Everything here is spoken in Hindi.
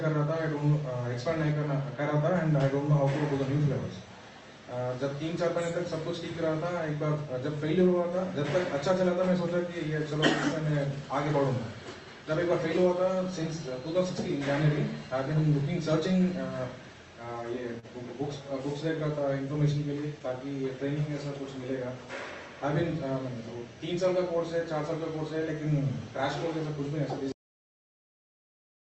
कर रहा था आई डोंट एक्सपेंड नहीं करना कर रहा था and I don't know how to do the news levels जब तीन चार महीने तक सब कुछ ठीक रहा था एक बार जब फेल हुआ था जब तक अच्छा चला था मैं सोचा कि ये चलो मैं आगे बढ़ूंगा जब एक बार फेल हुआ था since two thousand January I been looking searching ये बुक्स बुक्स देख था इंफॉर्मेशन के लिए ताकि ये ट्रेनिंग ऐसा कुछ मिलेगा आई बीन तीन साल का कोर्स है चार साल का कोर्स है लेकिन क्रैश कोर्स ऐसा कुछ भी नहीं